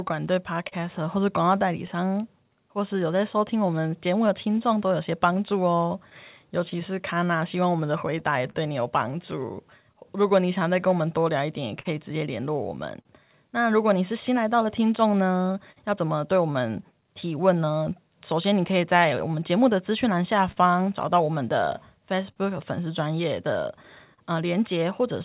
管对 Podcaster 或是广告代理商，或是有在收听我们节目的听众，都有些帮助哦。尤其是卡纳，希望我们的回答也对你有帮助。如果你想再跟我们多聊一点，也可以直接联络我们。那如果你是新来到的听众呢，要怎么对我们提问呢？首先，你可以在我们节目的资讯栏下方找到我们的 Facebook 粉丝专业的。呃，连接或者